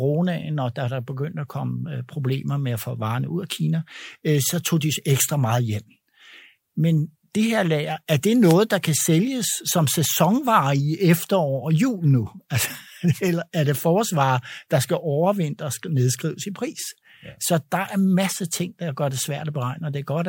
coronaen, og da der begyndte at komme problemer med at få varerne ud af Kina, så tog de ekstra meget hjem. Men det her lager, er det noget, der kan sælges som sæsonvarer i efterår og jul nu? Altså, eller er det forsvarer, der skal overvinde og nedskrives i pris? Ja. Så der er masse ting, der gør det svært at beregne, og det er godt,